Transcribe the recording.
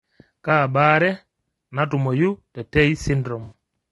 Kaa baare natumoyu te Tay syndrome?